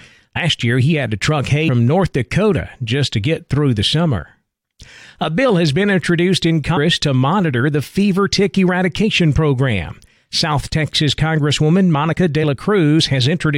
Last year, he had to truck hay from North Dakota just to get through the summer. A bill has been introduced in Congress to monitor the fever tick eradication program. South Texas Congresswoman Monica de la Cruz has introduced